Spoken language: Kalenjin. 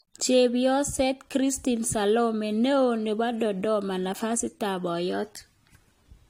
Chepyoso Christine Solomon neo nepo Dodoma nafasit ap Poiyot